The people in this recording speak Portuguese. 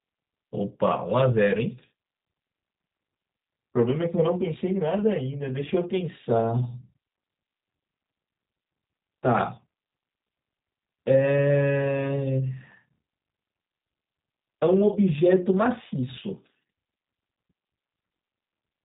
Opa, Um a zero, hein? O problema é que eu não pensei em nada ainda. Deixa eu pensar. Tá. É, é um objeto maciço.